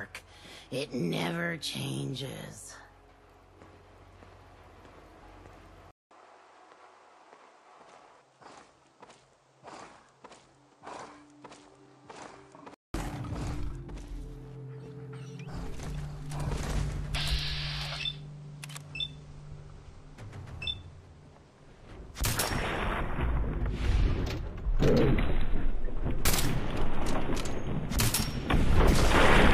It never changes.